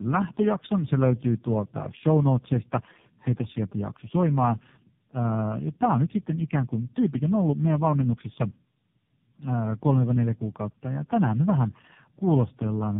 lähtöjakson, se löytyy tuolta show notesista, heitä sieltä jakso soimaan. Äh, ja tämä on nyt sitten ikään kuin, tyypit on ollut meidän valmennuksessa – 3-4 kuukautta ja tänään me vähän kuulostellaan,